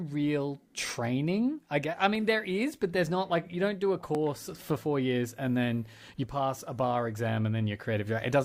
real training i guess i mean there is but there's not like you don't do a course for four years and then you pass a bar exam and then you're creative director it doesn't